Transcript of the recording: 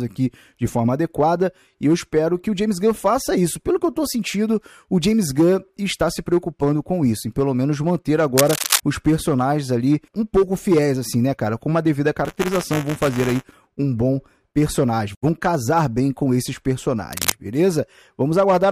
aqui de forma adequada, e eu espero que o James Gunn faça isso. Pelo que eu tô sentindo, o James Gunn está se preocupando com isso, em pelo menos manter agora os personagens ali um pouco fiéis assim, né, cara, com uma devida caracterização, vão fazer aí um bom personagens, vão casar bem com esses personagens, beleza? Vamos aguardar